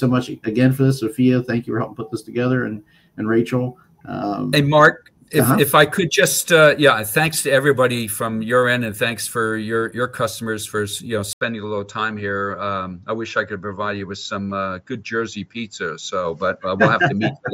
so much again for this. Sophia, thank you for helping put this together, and and Rachel. Um, hey, Mark, if, uh -huh. if I could just, uh, yeah, thanks to everybody from your end, and thanks for your your customers for you know spending a little time here. Um, I wish I could provide you with some uh, good Jersey pizza, so but uh, we'll have to meet for